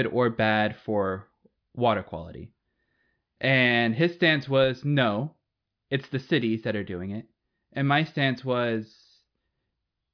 or bad for water quality? And his stance was no, it's the cities that are doing it. And my stance was